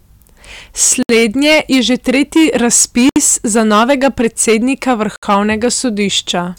Slednje je že tretji razpis za novega predsednika vrhovnega sodišča.